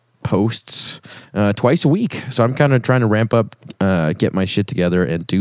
posts uh, twice a week. So I'm kind of trying to ramp up, uh, get my shit together, and do